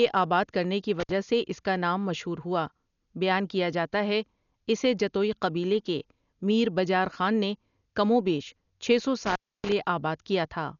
آباد کرنے کی وجہ سے اس کا نام مشہور ہوا بیان کیاجاتاہے اسے جتوئی قبیلے کے میر بجار خان نے کم و بیش چھ سو آباد کیا تھا ۔